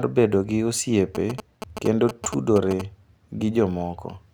bedo gi osiepe kendo tudore gi jomoko.